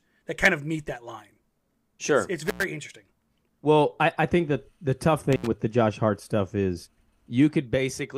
that kind of meet that line. Sure. It's, it's very interesting. Well, I, I think that the tough thing with the Josh Hart stuff is you could basically,